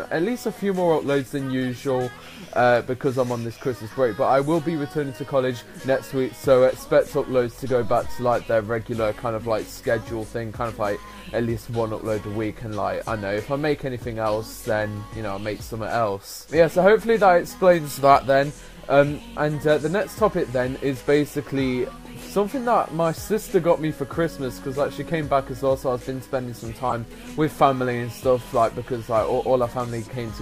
at least a few more uploads than usual uh, because I'm on this Christmas break, but I will be returning to college next week, so expect uploads to go back to, like, their regular kind of, like, schedule thing, kind of, like, at least one upload a week, and, like, I know, if I make anything else, then, you know, I'll make something else. Yeah, so hopefully that explains that then. Um, and uh, the next topic then is basically Something that my sister got me for Christmas because like she came back as well, so I've been spending some time with family and stuff like because like all, all, our family came